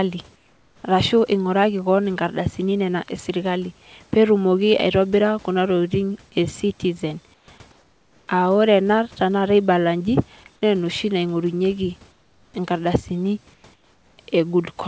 arashu ing'oraki koon enkaardasini nena esirkali pee etumoki aitobira kuna ntokitin e citizen. Aore ena tana kaata aipalaajii naa neoshii neing'urunyeki nkaardasini e good